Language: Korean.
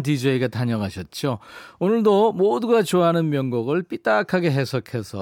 DJ가 다녀가셨죠. 오늘도 모두가 좋아하는 명곡을 삐딱하게 해석해서